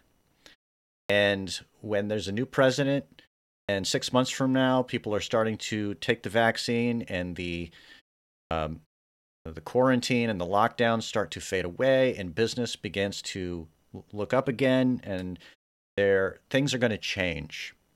and when there's a new president, and six months from now, people are starting to take the vaccine, and the um, know the quarantine and the lockdowns start to fade away, and business begins to look up again, and there things are going to change.